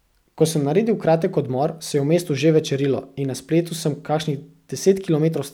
Ko sem naredil kratek odmor, se je v mestu že večerilo in na spletu sem kakšnih deset kilometrov